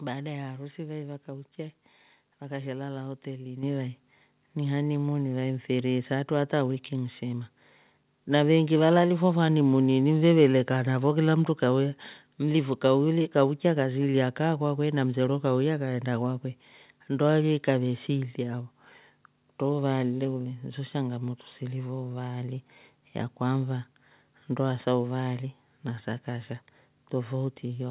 Baada ya harusi ve vakauchya vakashe lala hotelini vai ni hanimuni vai mfiri isatru hata wiki nsima na veengi valaali fo hani muni ni ve ve lekana fo kila mndu kauya mlifu kauy- kauchya kasiilia kaa kwake na msero kauya kaenda kwakwe ndoa yo ikaavesiilia ho, tro vaali leuvaali le so shangamoto silivo uvaali ya kwamba ndoa sa uvaali na kasha tofuti ni yoo hoyo. baada ya harusi ve vakauchya vakashe lala hotelini vai ni hanimuni vai mfiri isatru hata wiki nsima na veengi valaali fo hani muni ni ve ve lekana fo kila mndu kauya mlifu kauy- kauchya kasiilia kaa kwake na msero kauya kaenda kwakwe ndoa yo ikaavesiilia ho, tro vaali leuvaali le so shangamoto silivo uvaali ya kwamba ndoa sa uvaali na kasha tofuti ni yoo